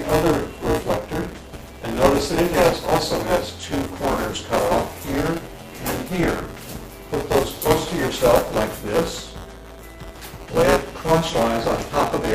other reflector and notice that it has also has two corners cut off here and here. Put those close to yourself like this. Lay it crosswise on top of the